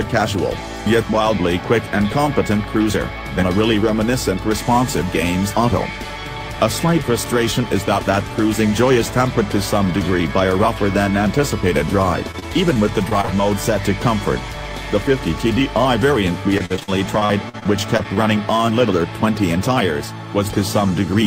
a casual, yet wildly quick and competent cruiser, than a really reminiscent responsive games auto. A slight frustration is that that cruising joy is tempered to some degree by a rougher than anticipated drive, even with the drive mode set to comfort. The 50 TDI variant we additionally tried, which kept running on littler 20 in tires, was to some degree